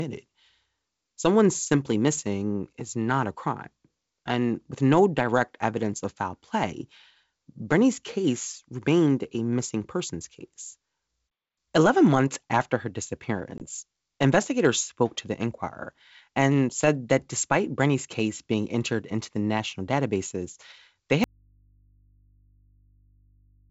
committed. Someone simply missing is not a crime. And with no direct evidence of foul play, Brenny's case remained a missing persons case. 11 months after her disappearance, Investigators spoke to the Inquirer and said that despite Brenny's case being entered into the national databases, they had